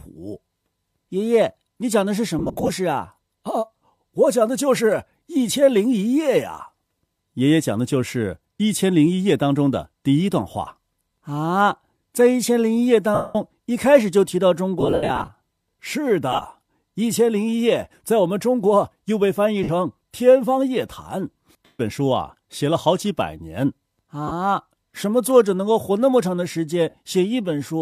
仆。爷爷，你讲的是什么故事啊？啊，我讲的就是《一千零一夜》呀。爷爷讲的就是《一千零一夜》当中的第一段话啊，在《一千零一夜》当中一开始就提到中国了呀。是的。一千零一夜在我们中国又被翻译成《天方夜谭》。本书啊，写了好几百年啊！什么作者能够活那么长的时间写一本书